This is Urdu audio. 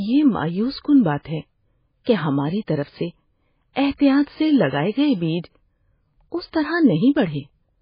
یہ مایوس کن بات ہے کہ ہماری طرف سے احتیاط سے لگائے گئے بیج اس طرح نہیں بڑھے